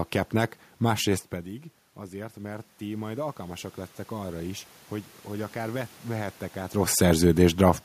capnek. Másrészt pedig azért, mert ti majd alkalmasak lettek arra is, hogy, hogy akár vet, vehettek át rossz szerződést draft